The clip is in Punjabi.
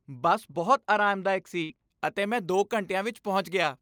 ਬੱਸ ਬਹੁਤ ਆਰਾਮਦਾਇਕ ਸੀ ਅਤੇ ਮੈਂ ਦੋ ਘੰਟਿਆਂ ਵਿੱਚ ਪਹੁੰਚ ਗਿਆ